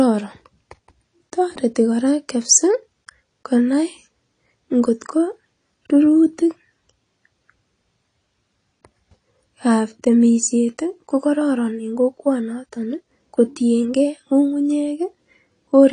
kararan tareti kora Kenya Bureau of statistics kot ko rurrutikab temisiet ko kararan rurutik en imbaret noton ak